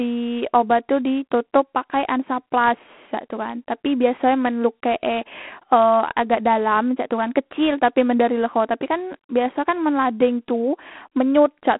di obat tu di totop pakai ansaplas cak tu kan tapi biasoe men lukek e agak dalam cak tu kan kecil tapi men dari leho tapi kan biaso kan men ladeng tu menyut cak